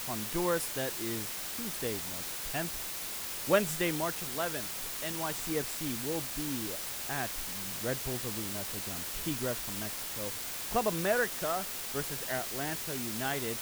Honduras. That is Tuesday, March 10th. Wednesday, March 11th, NYCFC will be at Red Bulls Arena taking on Tigres from Mexico. Club America versus Atlanta United.